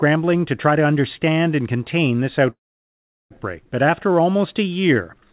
scrambling to try to understand and contain this outbreak. But after almost a year,